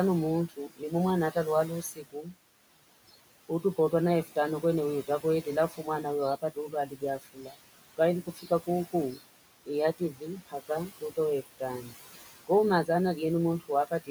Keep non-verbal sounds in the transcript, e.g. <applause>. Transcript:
mtu, nimuwa nataluhalu usiku, <noise> utupoto na elfu tano kwenye uitakue tila fumoana weo hapa tulua aligiafula. Kairi kufika kuku ya tivi paka uto elfu tano. Kuhumazano liyenu mtu wakatiita